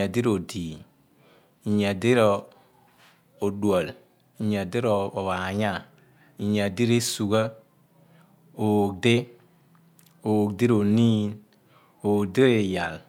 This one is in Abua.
di rodiiny inya di r odual inya di r ophaanya inya di resugha oogh di oogh di r ophaanya inya di r esugha